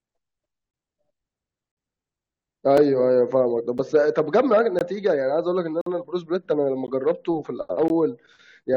ايوه ايوه فاهمك بس طب جاب معاك النتيجه يعني عايز اقول لك ان انا البروس بليت انا لما جربته في الاول